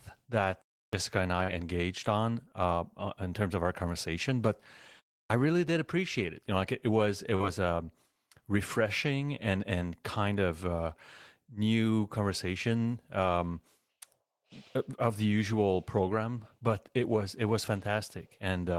that Jessica and I engaged on uh, uh in terms of our conversation, but I really did appreciate it. You know, like it, it was, it was a. Um, refreshing and and kind of uh, new conversation um, uh, of the usual program, but it was it was fantastic and.